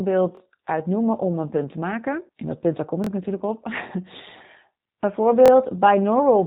voorbeeld uit noemen om een punt te maken. En dat punt, daar kom ik natuurlijk op. een voorbeeld, binaural